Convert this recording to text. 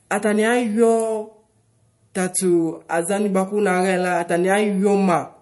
atanɩ ayɔ tatʋ aza wanɩ bʋakʋ nahala atanɩ ayɔ ma